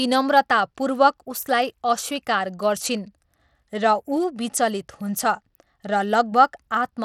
विनम्रतापूर्वक उसलाई अस्विकार गर्छिन्, र ऊ विचलित हुन्छ, र लगभग